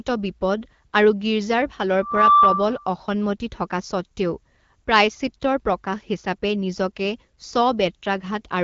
বিপদ আৰু গীৰ্জাৰ ফালৰ পৰা প্ৰৱল অসন্মতি থকা স্বত্বেও প্ৰায়শ্চিত্তৰ প্ৰকাশ হিচাপে নিজকে স্ব বেত্ৰাঘাত